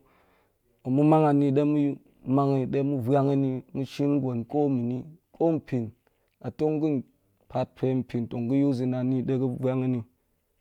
ni, ko pin la tong ga̱n pet pa̱ pin tong ga̱ using a ni ɗe ga̱ vwan na̱